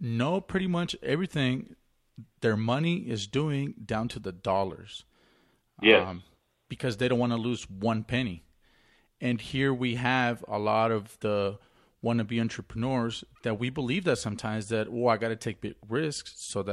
know pretty much everything their money is doing down to the dollars. Yeah. Um, because they don't want to lose one penny. And here we have a lot of the wannabe entrepreneurs that we believe that sometimes that, oh, I got to take big risks so that